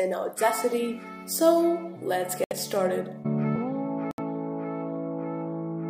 and Audacity. So let's get started.